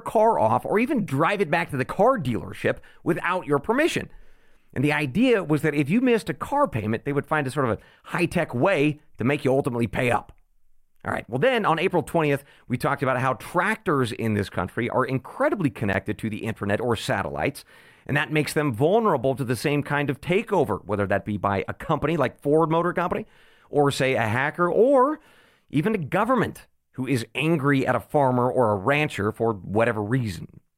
car off or even drive it back to the car dealership without your permission. And the idea was that if you missed a car payment, they would find a sort of a high tech way to make you ultimately pay up. All right. Well, then on April 20th, we talked about how tractors in this country are incredibly connected to the internet or satellites, and that makes them vulnerable to the same kind of takeover, whether that be by a company like Ford Motor Company, or say a hacker, or even a government who is angry at a farmer or a rancher for whatever reason.